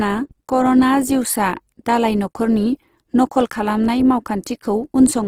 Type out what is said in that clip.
कर'ना जिउसा दालाइ नखरनि नखल खालामनाय मावखान्थिखौ उनसङो।